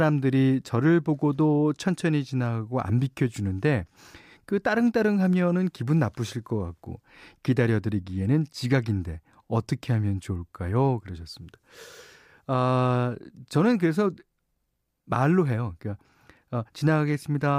사람들이 저를 보고도 천천히 지나가고 안 비켜주는데 그 따릉따릉 하면은 기분 나쁘실 것 같고 기다려드리기에는 지각인데 어떻게 하면 좋을까요? 그러셨습니다. 아, 저는 그래서 말로 해요. 그러니까 어, 지나가겠습니다.